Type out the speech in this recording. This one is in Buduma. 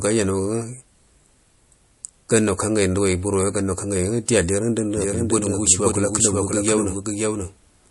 gajainau nga ganuan kangai chigai mbaru gaunau kangai di alligau agundu ngu akulya badu ngagu shigo akula kəlaguga gəge unu